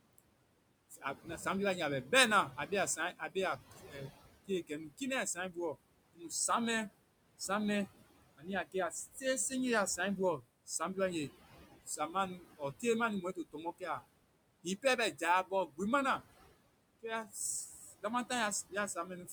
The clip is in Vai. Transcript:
very-saŋ bhii wae a bɛ bɛna a beya saŋɛ kɛnu kiinɛi ya saŋɛ buɔ. Amu saŋ mɛ, saŋ mɛ anu ya ke ya te siinje ya saŋ buɔ. Saŋ maa nu-<english-or> te ma nu mɔ i to tɔmbɔ kɛa. Hiŋi pɛɛ i bɛ jáa kɔ gbi ma na, kɛ ya-lamataŋ ya saŋ mɛ nu fɛ